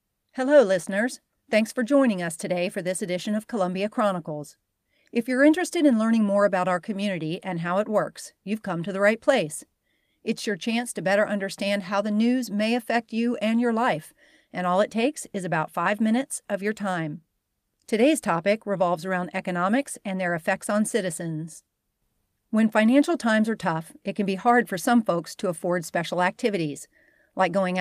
Hello, listeners. Thanks for joining us today for this edition of Columbia Chronicles. If you're interested in learning more about our community and how it works, you've come to the right place. It's your chance to better understand how the news may affect you and your life, and all it takes is about five minutes of your time. Today's topic revolves around economics and their effects on citizens. When financial times are tough, it can be hard for some folks to afford special activities, like going